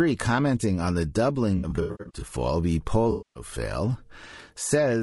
commenting on the doubling of the verb to fall, pol hanofel, says